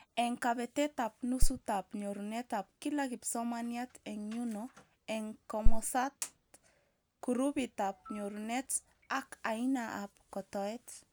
Eng kabetetab nusutab nyorunetab kila kipsomaniat eng nyuno eng komosat, kurupitab nyorunet, ak aina ab kotoet